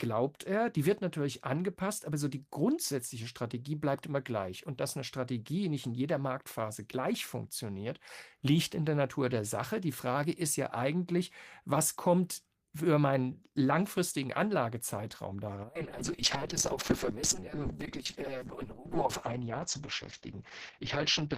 glaubt er, die wird natürlich angepasst, aber so die grundsätzliche Strategie bleibt immer gleich. Und dass eine Strategie nicht in jeder Marktphase gleich funktioniert, liegt in der Natur der Sache. Die Frage ist ja eigentlich, was kommt über meinen langfristigen Anlagezeitraum da rein. Also ich halte es auch für vermessen, wirklich äh, ein Robo auf ein Jahr zu beschäftigen. Ich halte schon